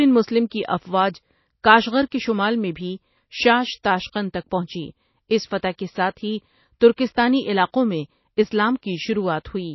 بن Muslim کی افواج Kashgar کے شمال میں بھی شاش تاشقند تک پہنچی اس فتح کے ساتھ ہی ترکستانی علاقوں میں اسلام کی شروعات ہوئی